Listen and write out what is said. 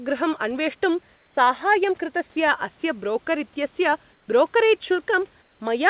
अन्वेष्टुं साहाय्यं कृतस्य अस्य ब्रोकर् इत्यस्य ब्रोकरेज् शुल्कं, मया